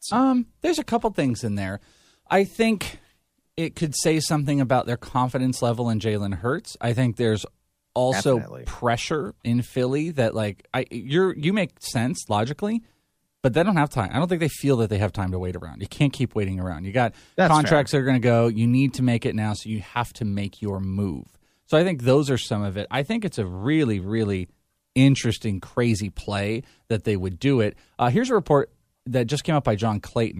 Um, there's a couple things in there. I think it could say something about their confidence level in Jalen Hurts. I think there's also Definitely. pressure in Philly that like I you're you make sense logically, but they don't have time. I don't think they feel that they have time to wait around. You can't keep waiting around. You got That's contracts fair. that are going to go. You need to make it now, so you have to make your move. So I think those are some of it. I think it's a really really interesting, crazy play that they would do it. Uh, here's a report that just came out by John Clayton